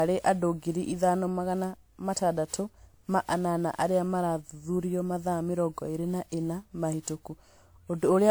harĩ andũ ngiri thano magana atandatũ ma anana arĩa marathuthuririo mathaa mĩrongo ĩrĩ na ĩna mahĩtũku, ũndũ ũrĩa